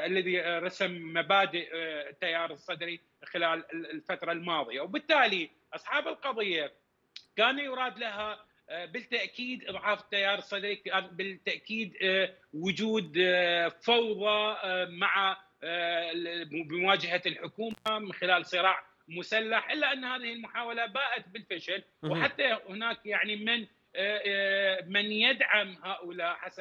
الذي رسم مبادئ آه، التيار الصدري خلال الفتره الماضيه، وبالتالي اصحاب القضيه كان يراد لها بالتاكيد اضعاف التيار الصدري بالتاكيد وجود فوضى مع بمواجهه الحكومه من خلال صراع مسلح الا ان هذه المحاوله باءت بالفشل وحتى هناك يعني من آه، آه، من يدعم هؤلاء حسب